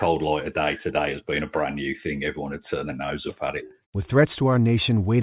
cold light of day today as being a brand new thing, everyone would turn their nose up at it. With threats to our nation waiting